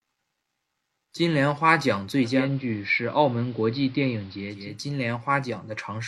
金莲花奖最佳编剧是澳门国际电影节金莲花奖的常